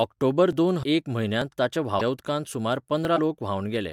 ऑक्टोबरदोन एक म्हयन्यांत ताच्या व्हांवत्या उदकांत सुमार पंदरा लोक व्हांवन गेले.